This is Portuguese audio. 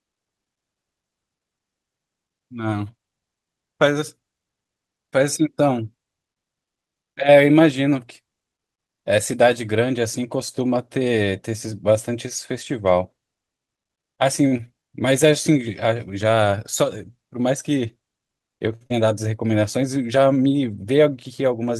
Não. Faz, faz assim, então. É, eu imagino que é, cidade grande assim costuma ter, ter esses, bastante esse festival. Assim, mas é assim, a- já só, por mais que eu tenha dado as recomendações, já me veio aqui algumas